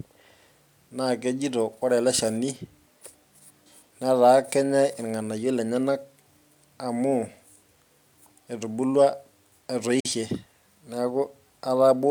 naa kejito ore ele shani netaa kenyae irnganayio lenyenak amu etubulua, etoishe neeku etabawua